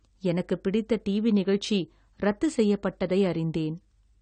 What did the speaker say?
எனக்குப் பிடித்த டிவி நிகழ்ச்சி ரத்துசெய்யப்பட்டதை அறிந்தேன்.